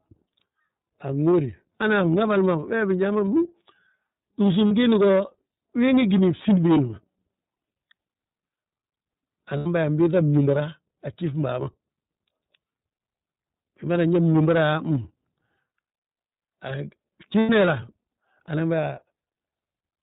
Anŋóode, hana fnhabal ma we binyaa ma huŋ ginsúm giidi go win wi gini bsíni biindi ma. Anan bà yaa nbiiŧa mñumbara, a fjif baa ma, binaman yaa mñumbara anan yaa huŋ, a fjifna hila? Anan bà yaa